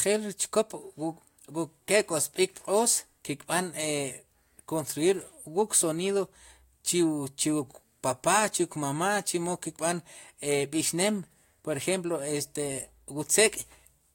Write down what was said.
njel ri chkop wu ke' k'ob'ik pq'oos ki' kb'an konstruir wuk sonido chik papa' chik mamá chimo kb'an b'ixneem por ejemplo este wu tzeek'